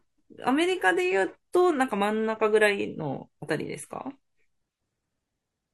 アメリカで言うと、なんか真ん中ぐらいのあたりですか